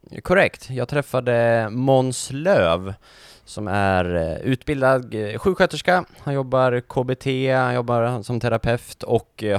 Korrekt. Jag träffade Måns Löv som är eh, utbildad eh, sjuksköterska. Han jobbar KBT, han jobbar som terapeut och eh,